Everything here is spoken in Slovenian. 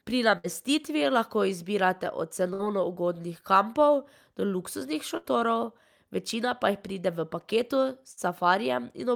Pri namestitvi lahko izbirate od cenovno ugodnih kampov do luksuznih šotorov, večina pa jih pride v paketu s safarijem in